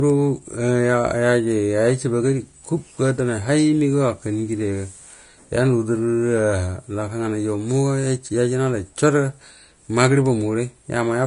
curuə yajay ga yacəaba gali ga dənay hay megaaw akan həjie rayga yan wuədər ga, a laka nganayyu ga yajənalayicuot ga magəriebu mugərə yama